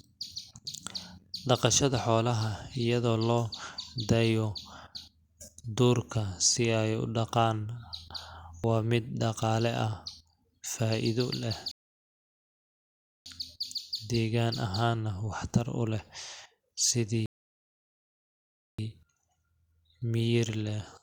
Dhaqashada xoolaha iyadoo loo daayo duurka si ay u daaqaan waa mid dhaqaale ahaan faa’iido leh, deegaan ahaanna waxtar u leh haddii si miyir leh